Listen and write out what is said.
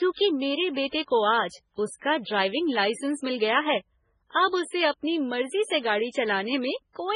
क्योंकि मेरे बेटे को आज उसका ड्राइविंग लाइसेंस मिल गया है। अब उसे अपनी मर्जी से गाड़ी चलाने में कोई